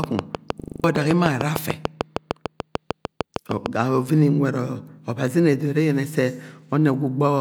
kakọnv ọdak eme area afẹ ga ọviníe nwẹd ọbazi edoro ẹrẹ yẹnẹ sẹ ọnẹgwa ugbọ